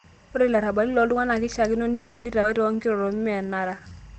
Ore larabali loo ltung'ana na keishaakino nitatuai too nkirorot mme enara